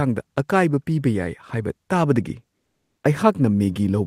ꯑꯀꯥꯏꯕ ꯄꯤꯕ ꯌꯥꯏ ꯍꯥꯏꯕ ꯇꯥꯕꯗꯒꯤ ꯑꯩꯍꯥꯛꯅ ꯃꯦꯒꯤ ꯂꯧꯕ